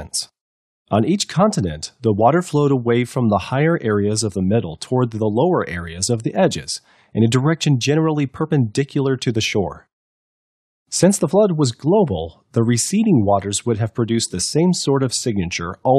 On each continent, the water flowed away from the higher areas of the middle toward the lower areas of the edges, in a direction generally perpendicular to the shore. Since the flood was global, the receding waters would have produced the same sort of signature all